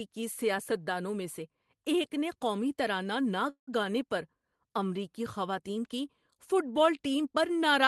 امریکی سیاست دانوں میں سے ایک نے قومی ترانہ نہ گانے پر امریکی خواتین کی فٹ بال ٹیم پر